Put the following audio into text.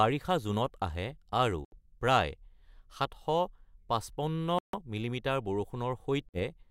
বাৰিষা জুনত আহে আৰু প্ৰায় ৭৫৫ মিমি বৰষুণৰ সৈতে